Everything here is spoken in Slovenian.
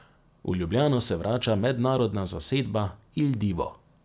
V Ljubljano se vrača mednarodna zasedba Il Divo.